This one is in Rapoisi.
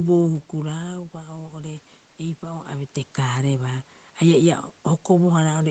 ruboou hukuraauba oo'ore eipa'oo a betekaarebaa. Haia ia o hokobohara oo'ore